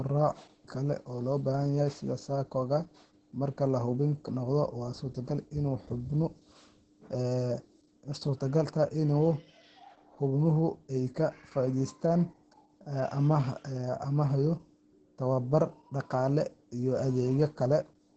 tabarucaad kale oo loo baahan yahay sida ku cad xeerarka Sacco-ga. Marka la xubin noqdo, waxaa suurtagal ah in xubnuhu ay ka faa’iideystaan amaahyo, tababaro dhaqaale, iyo adeegyo kale